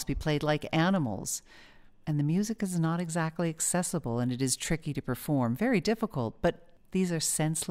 be played like animals. And the music is not exactly accessible and it is tricky to perform, very difficult, but these are senseless